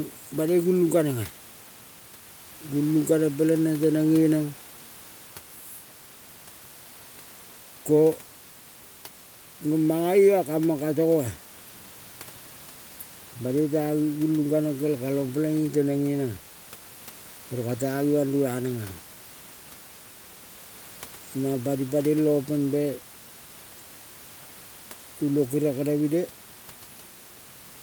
banoi kanenga. Gulung kaneng peleng neng teneng ngeneng, ko rong manga ima kamang ka toga. Banoi tea gulung kaneng kel kalong peleng tenenga or katea imandru ananga, nang panipanel open bay ulong keria kenemine.